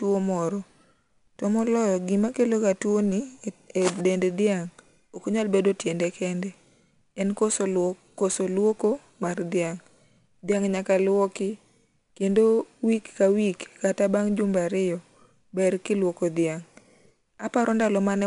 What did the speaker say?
tuwo moro, to moloyo gima kelo ga tuwoni e dend dhiang' ok onyal tiende kende, en koso lwoko mar dhaing'. Dhiang' nyaka lwoki, kendo wik ka wik kata bang' jumbe ariyo ber kilwoko dhiang' .Aparo ndalo mane